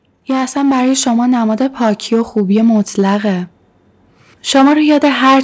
یا اصلا برای شما نماد پاکی و خوبی مطلقه شما رو یاد هر